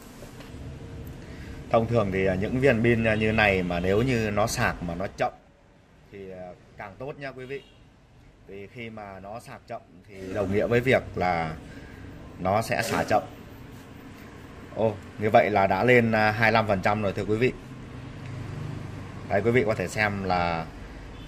thông thường thì à, những viên pin như này mà nếu như nó sạc mà nó chậm thì càng tốt nha quý vị vì khi mà nó sạc chậm thì đồng nghĩa với việc là nó sẽ xả chậm Ồ, như vậy là đã lên 25% à, rồi thưa quý vị Đấy quý vị có thể xem là